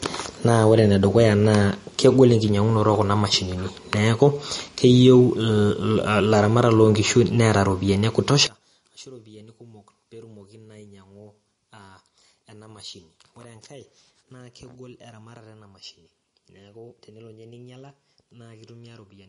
naa ore embaye edukuya naa kegol enking'orunoto ekuna mashinini neeku kegol ilaramatak loonkishu neeta iropiyiani ekutosha peetumoki naa ainyiang'u ena mashini ore naa kegol eramatata ena mashini neeku tenelo ninye neinyiala naa keitumiya iropiyiani